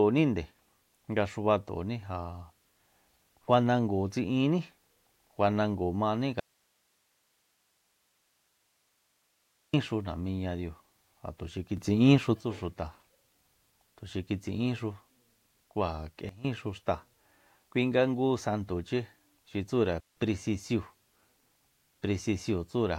nga xubatoní ja fanango tsi'iní fanango maní ngat'a k'ienjíxu namiñadiu ja tuxi kitsi'ínxu tsu xuta tuxi kitsi'inxu ku ja k'ienjíxuxta kui nga ngu santo chi xi tsure prisisiu- prisisiu tsure